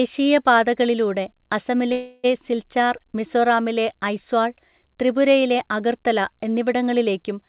ദേശീയ പാതകളിലൂടെ അസമിലെ സിൽച്ചാർ, മിസോറാമിലെ ഐസ്വാൾ, ത്രിപുരയിലെ അഗർത്തല എന്നിവിടങ്ങളിലേക്കും